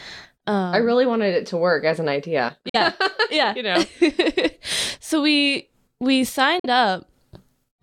Um, I really wanted it to work as an idea. Yeah, yeah. you know, So we we signed up